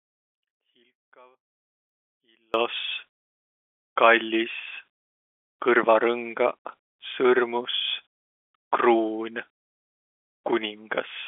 illos, kallis, kõrvarõngaq, sõrmus, kruun, kuningas.